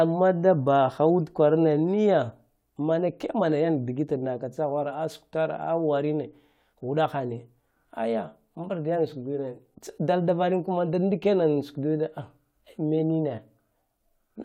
amma dagha ud kwarane niya manake mana yan digite naka tsaghwara a suktare a warine uɗagh ni aya mbrdiyawa sukdude tsdal dvarinkama da ndikena sukdude a amenine